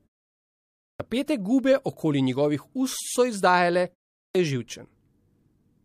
Napete gube okoli njegovih ust so izdajale, da je živčen.